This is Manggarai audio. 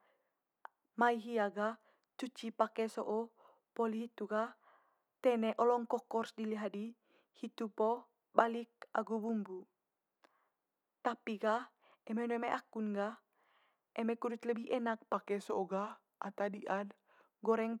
mai hia gah cuci pake so'o poli hitu gah teneng olong kokor's di liha di hitu po balik agu bumbu. Tapi gah eme one mai aku'n gah, eme kudut lebi enak pake so'o gah ata di'ad goreng